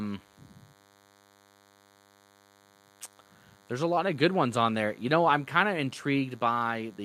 there's a lot of good ones on there. You know, I'm kind of intrigued by